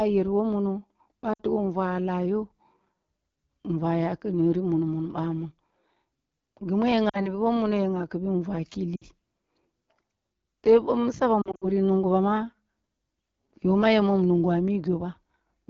yori wo muno ɓoh tigho nvuah a tah yo, nvuah ya khe nore wuni mun ɓamun ghi mu yara nghabi wo muna ya nghakibi nvuah ki lib, tebo ɓoh isa ba wuri nungu ba ma yo ma ya mun nungho a mi ghiyo ba,